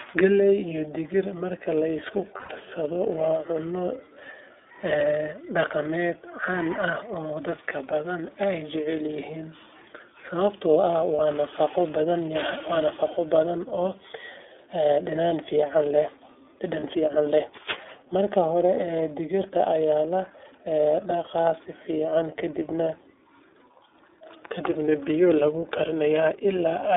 Galley iyo digir marka la isku karsado waa cunno dhaqameed caan ah oo dad badan ay jecel yihiin sababtoo ah waa nafaqo badan oo dhadhan fiican leh. Marka hore digirta ayaa la dhaqaa si fiican kadibna biyo lagu karinayaa ilaa